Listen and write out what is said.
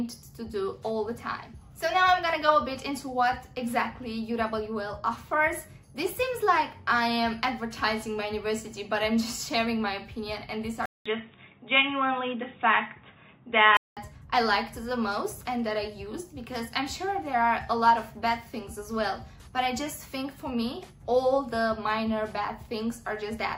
to do all the time. So now I'm gonna go a bit into what exactly UWL offers. This seems like I am advertising my university, but I'm just sharing my opinion and these are just genuinely the fact that I liked the most and that I used because I'm sure there are a lot of bad things as well. But I just think for me, all the minor bad things are just that,